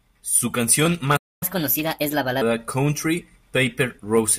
Su canción más conocida es la balada country "Paper Roses.